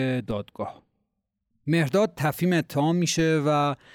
دادگاه مهداد تفیم اتهام میشه و